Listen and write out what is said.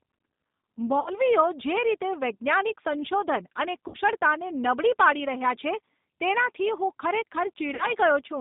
મૌલવીઓ જે રીતે વૈજ્ઞાનિક સંશોધન અને કુશળતાને નબળી પાડી રહ્યા છે, તેનાથી હું ખરેખર ચિડાઈ ગયો છું.